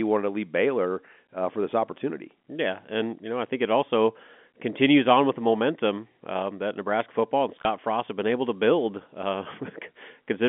wanted to leave Baylor uh, for this opportunity. Yeah, and you know I think it also continues on with the momentum um, that Nebraska football and Scott Frost have been able to build, uh, considering